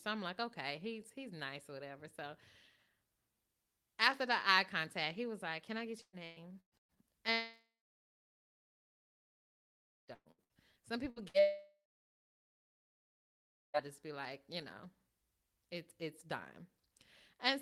So I'm like, okay, he's he's nice or whatever. So after the eye contact, he was like, Can I get your name? And don't some people guess just be like, you know, it's it's dime. And